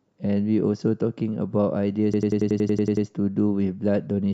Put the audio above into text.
and we also talking about ideas to do with blood